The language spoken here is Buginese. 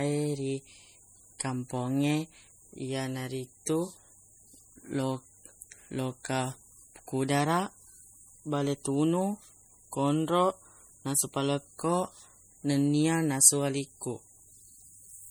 e ri kampongnge iyanaritu lo- loka kudaraq bale tunu konro nasu palekko nennia nasua likku.